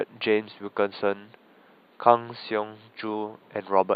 James Wilkinson Kang Siong Joo and Robert